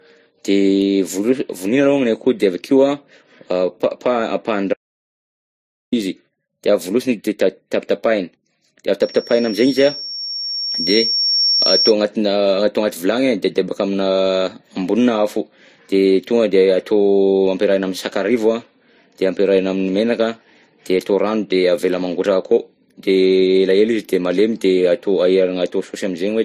de volo- vonoina aloha ny akoho, de apa- apahindrano, izy, de avy volosina izy de ta- tapatapahina, de avy tapitapahina amizay izy an de atao agnatina, atao agnaty vilagny an de adebaka aminà ambonina afo, de tonga de atao, ampiarahina amin'ny sakarivo an, de ampiarahina amin'ny menaka an, de atao rano de avela mangotraka akao de elaela izy de malemy de atao aherina atao sauce am'zegny hoe